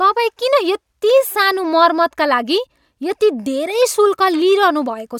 तपाईँ किन यति सानो मर्मतका लागि यति धेरै शुल्क लिइरहनुभएको